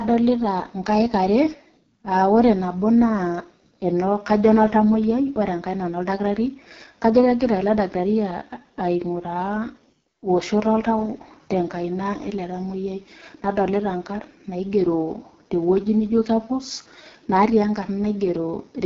Kadolita inkaik are, ah ore nabo naa kajo enoltamoyiai, ore enkae naa enoldakitari. Kajo kegira ele dakitari aing'uraa woshot oltau tenkaina ele tamoyiai. Nadolita nkarn naigero tewoji nijo kepus, natii enkarna naigero